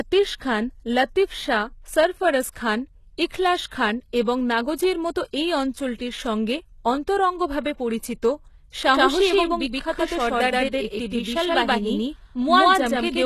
আতিশখান, লতিফশাহ, সরফরজখান, ইখলাসখান এবং নাগোজির মতো এই অঞ্চলটির সঙ্গে অন্তরঙ্গভাবে পরিচিত সাহসী এবং বিখ্যাত সর্দারদের একটি বিশাল বাহিনী মুয়াজ্জমকে